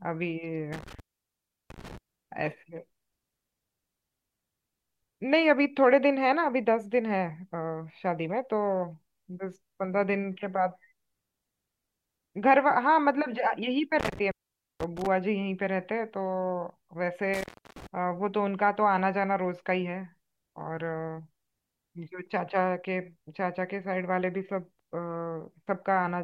अभी ऐसे नहीं अभी थोड़े दिन है ना अभी दस दिन है अ, शादी में तो दस पंद्रह दिन के बाद घर वा- हाँ मतलब ज- यहीं पे बुआ जी यहीं पे रहते हैं तो वैसे वो तो उनका तो आना जाना रोज का ही है और अ, जो चाचा के चाचा के साइड वाले भी सब अ, सबका आना